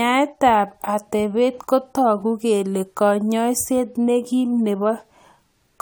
Kanyaetab otebet kotogu kele konyoiset nekim nebo